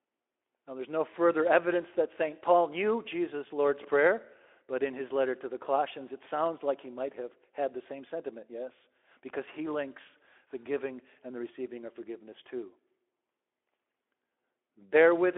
Now, there's no further evidence that St. Paul knew Jesus' Lord's Prayer, but in his letter to the Colossians, it sounds like he might have had the same sentiment, yes? Because he links the giving and the receiving of forgiveness too. Bear with